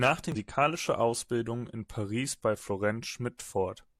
Nach dem musikalische Ausbildung in Paris bei Florent Schmitt fort.